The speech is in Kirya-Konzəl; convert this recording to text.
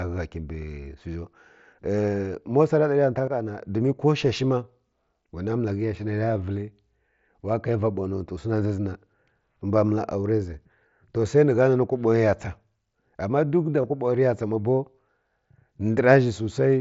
namalaghəgha kibə wsi zhiw ma wsa ra da rə ya nta gha na domin ko shashi ma wa naməlaghəyashi na rə ya vəl wa kai va ba nontwi wsi na dʒa zi na rə mbw məl aure zi sai ni gha na ni kobo ya tsa amma duk da kobo rə ya tsa ma bow ndəra zhi sosai